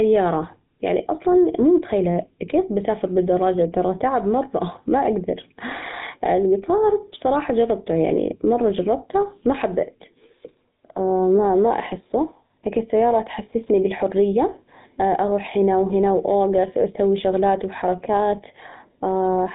السيارة، يعني أصلاً مو متخيلة كيف بسافر بالدراجة، الدراجة تعب مرة، ما أجدر، الجطار بصراحة جربته يعني مرة جربته وما حبيت، ما ما أحسه، لكن السيارة تحسسني بالحرية، أروح هنا وهنا ، وأوقف، أسوي شغلات، وحركات،